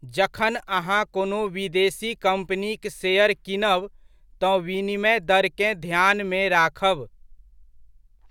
जखन अहाँ कोनो विदेशी कम्पनीक शेयर कीनब, तँ विनिमय दरकेँ ध्यानमे राखब।